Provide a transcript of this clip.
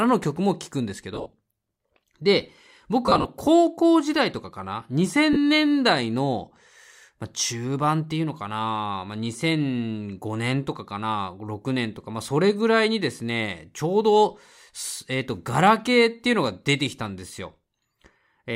らの曲も聴くんですけど。で、僕あの、高校時代とかかな ?2000 年代の、まあ、中盤っていうのかな、まあ、2005年とかかな、6年とか、まあ、それぐらいにですね、ちょうど、えっ、ー、と、ガラケーっていうのが出てきたんですよ。